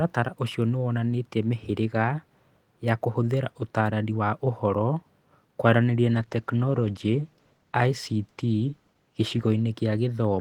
Mũtaratara ũcio nĩ wonanĩtie mĩhĩrĩga ya kũhũthĩra Ũtaarani wa Ũhoro, Kwaranĩria na Teknoroji (ICT) gĩcigo-inĩ kĩa gĩthomo.